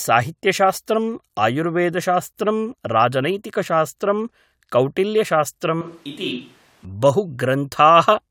साहित्यशास्त्रं आयुर्वेदशास्त्रं राजनैतिकशास्त्रं कौटिल्यशास्त्रम् इति बहु ग्रन्थाः